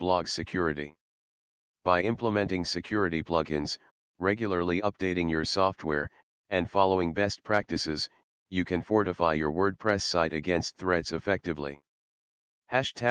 blog's security. By implementing security plugins, regularly updating your software, and following best practices, you can fortify your WordPress site against threats effectively.